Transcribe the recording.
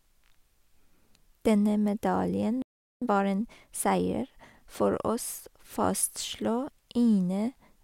Denne medaljen var en seier for oss , fastslo Ine